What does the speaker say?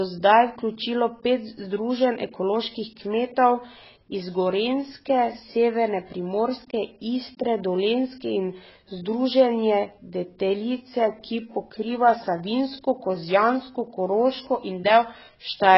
zdaj vključilo pet združenj ekoloških kmetov iz Gorenjske, severne Primorske, Istre, Dolenjske in združenje Deteljica, ki pokriva savinjsko, kozjansko, koroško in del